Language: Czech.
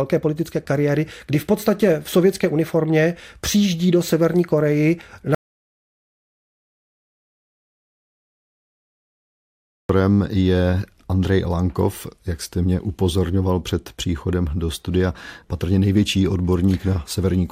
velké politické kariéry, kdy v podstatě v sovětské uniformě přijíždí do Severní Koreji na autorem je Andrej Lankov, jak jste mě upozorňoval před příchodem do studia, patrně největší odborník na Severní